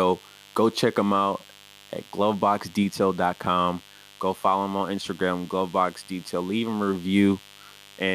so go check them out at gloveboxdetail.com. Go follow them on Instagram, gloveboxdetail. Leave them a review and